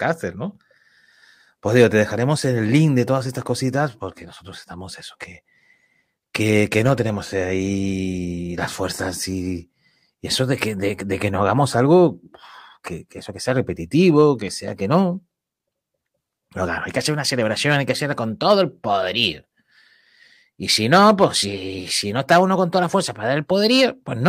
podcasters, ¿no? pues digo, te dejaremos el link de todas estas cositas porque nosotros estamos eso, que, que, que no tenemos ahí las fuerzas y, eso de que, de, que no hagamos algo, que, eso que sea repetitivo, que sea que no. Pero claro, hay que hacer una celebración, hay que hacerla con todo el poderío. Y si no, pues si, si no está uno con toda la fuerza para dar el poderío, pues no